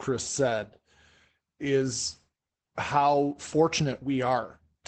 Chris said is how fortunate we are